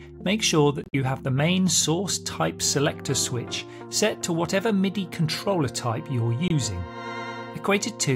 make sure that you have the main source type selector switch set to whatever MIDI controller type you're using. Equator 2